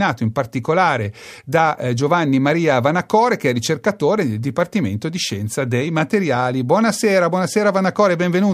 in particolare da eh, Giovanni Maria Vanacore che è ricercatore del Dipartimento di Scienza dei Materiali. Buonasera, buonasera Vanacore, benvenuto.